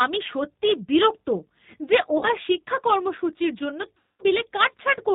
আমি সত্যিই বিরক্ত যে ওরা শিক্ষা কর্মসূচির জন্য তহবিলে কাটছাঁট